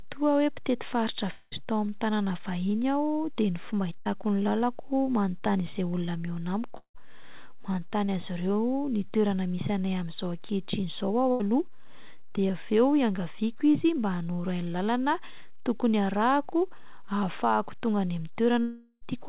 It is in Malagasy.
toa hoe mpitety faritra very tao amin'ny tanàna vahiny aho de ny fomba ahitako ny làlako manontany izay olona mihaona amiko manontany azy ireo ny toerana misy anay amin'izao ankehitriny izao aho aloha, de avy eo iangaviako izy mba hanoro ahy ny làlana tokony harahako ahafahako tonga any amin'ny toerana tiako